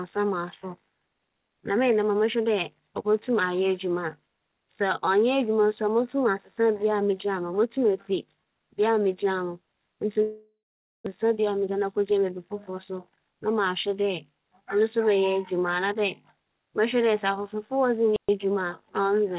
bɛyɛ sema ebien bi na ͻno ekyir no mo sͻ. Mo sͻ na sɛ ͻmmba a, dza meyɛ nye dɛ, mokͻhwehwɛ obi a onyim "phone" midzi n'ekyir na ͻtaa yɛ